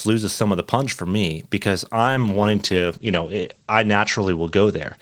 loses some of the punch for me because I'm wanting to, you know, it, I naturally will go there